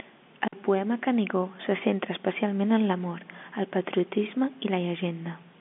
poema Canigó se centra especialment en l'amor, el patriotisme i la llegenda.